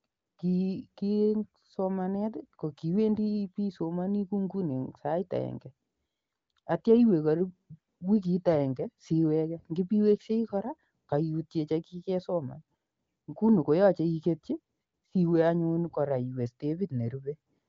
ki eng' somanet i, ko kiiwendi ipi somani kou nguni eng' sait agenge atia iwe karipu wikit akenge asiwege. Ngipiweksei kora kaiutie che kikesoman nguno ko yache iketchi iwe anyun kora iwe stepit ne rupe.